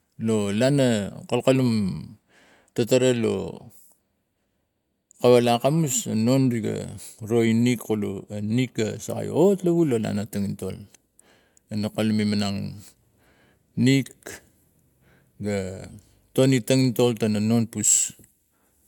lo lana kal kalume tatana lo kawalak akamas non niga roi nik kuru na nik gai sakai hot lau lalang tongintol ana kalume manang nik ga tongi tongintol tono non pus